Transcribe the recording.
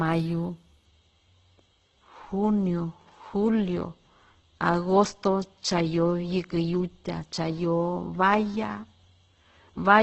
mayu, junio, julio, agosto cha yoo yɨkɨn yutya, cha yoo valla, valla